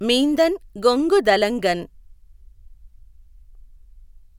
మీఁదఁ గొంగు దలఁగఁ